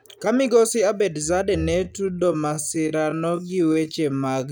Ka migosi Abedzadeh ne tudo masirano gi weche mag